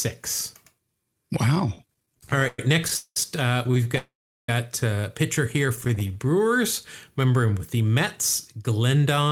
Wow. All right, next uh, we've got a uh, pitcher here for the Brewers. Remember him with the Mets, Glendon